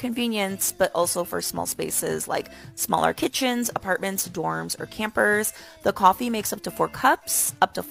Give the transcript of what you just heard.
convenience, but also for small spaces like smaller kitchens, apartments, dorms, or campers. The coffee makes up to 4 cups, up to